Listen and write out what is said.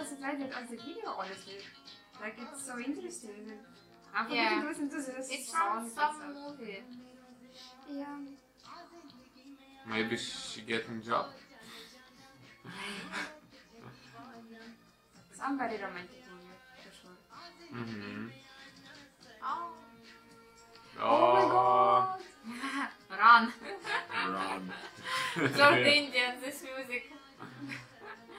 concentrated on the video, honestly. Like, it's so interesting. I'm forgetting yeah. to listen to this it's song. from some movie. Yeah. Maybe she getting job? Somebody romantic actually. Mm-hmm. Oh. Oh, oh my god! Run! Run. North yeah. Indian, this music.